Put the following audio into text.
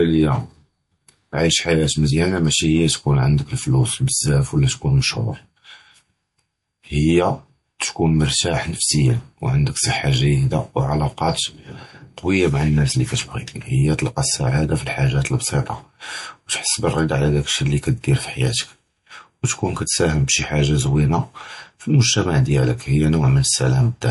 לִיָא עַיִּיש חַיַּאת מְזִיּאַנָה מַאְשִי הִי תִּקוּן עַנְדְכּ לְפְלוּס בְּזַבַּא וְלָא תִּקוּן מָשְהוּר, הִי תִּקוּן מְרְתַּח נַפְסִיָּאן וְעַנְדְכּ סַחָה גְּ'יּוּדָה וְעְלָאקַּאת קְוִיַּה מַעַ הַנָּאס לִי כִּתְבַג'בְּכּ, הִי תַּלְקָא הַסַּעָאדָה פִי הַחַאגַּאת הַבְּסִיטָה וְתַּחְס בְּלְרְדָּא עַל דַּאקּ שִׁי לִי כַּדִּיר פִי חַיַּאתְכּ, וְתִּקוּן כִּתְסַהַם בְּשִי חַאגַּה זוּיִנָה פִי הַמֻּגְתְמַע דִיָּאלְכּ הִי נּוּעּ מִן הַסְּלַאם